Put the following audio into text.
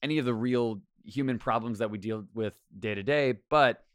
any of the real human problems that we deal with day to day, but